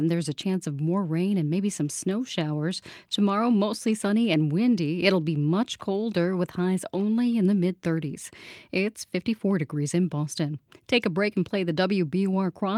and there's a chance of more rain and maybe some snow showers. Tomorrow, mostly sunny and windy. It'll be much colder with highs only in the mid 30s. It's 54 degrees in Boston. Take a break and play the WBUR